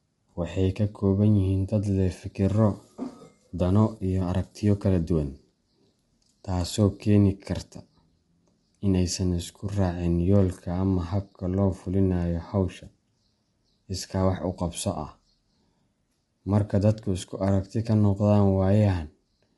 waxay ka kooban yihiin dad leh fikirro, dano, iyo aragtiyo kala duwan, taasoo keeni karta in aysan isku raacin yoolka ama habka loo fulinayo hawsha iskaa wax u qabso ah. Marka dadku isku aragti ka noqon waayaan,